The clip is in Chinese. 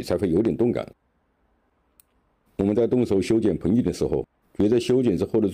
才会有点动感。我们在动手修剪盆景的时候，觉得修剪之后的